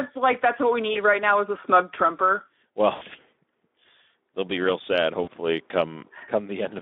like that's what we need right now is a smug trumper. Well, they'll be real sad. Hopefully, come come the end